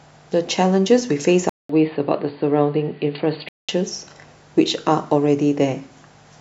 the challenges we face are always about the surrounding infrastructures which are already there